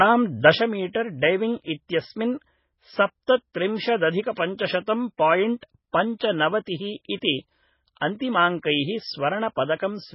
दशमीटर् diving इत्यस्मिन् सप्तत्रिंशदधिकपञ्चशतं point पञ्चनवतिः इति अन्तिमाङ्कैः स्वर्णपदकं